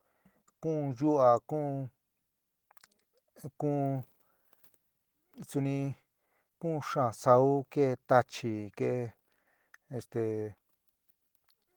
kuún yu'a, kuún kuún suni kuún xaán sau, keé tachi, keé esté